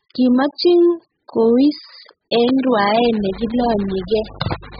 kimekchi kuwis eng' rwae ne kilonyigei